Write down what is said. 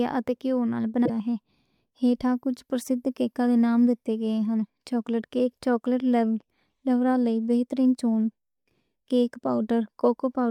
نال جاندا ہے۔ ہُن تاں کُجھ قسمّاں دے کیک دا ناں دِتے گے۔ چاکلیٹ کیک، چاکلیٹ لیئر والا بہتر، تے کوکو